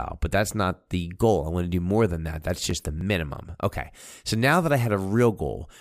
But that's not the goal. I want to do more than that. That's just the minimum. Okay. So now that I had a real goal